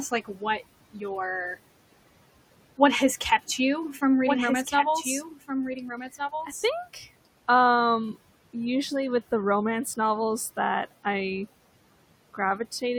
like what your what has kept you from reading romance novels? I think um usually with the romance novels that I gravitated